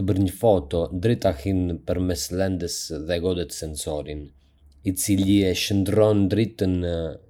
të bërë një foto, drita hyn përmes lentes dhe godet sensorin, i cili e shndërron dritën